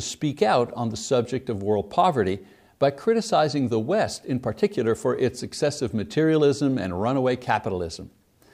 speak out on the subject of world poverty by criticizing the West in particular for its excessive materialism and runaway capitalism.